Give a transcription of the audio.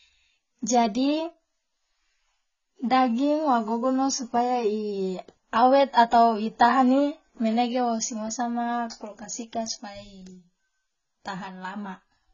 jadi daging wa gogono supaya i awet atau itahani menege wosi ngosama kulkas ika supaya itahan lama.